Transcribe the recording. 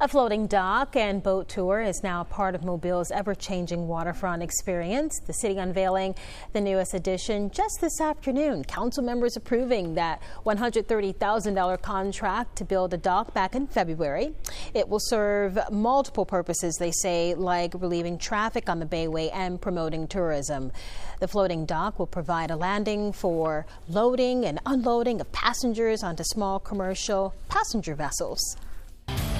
A floating dock and boat tour is now part of Mobile's ever-changing waterfront experience. The city unveiling the newest addition just this afternoon. Council members approving that $130,000 contract to build a dock back in February. It will serve multiple purposes, they say, like relieving traffic on the Bayway and promoting tourism. The floating dock will provide a landing for loading and unloading of passengers onto small commercial passenger vessels.